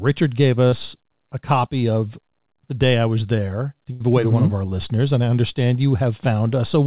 Richard gave us a copy of The Day I Was There to give away mm-hmm. to one mm-hmm. of our listeners. And I understand you have found us a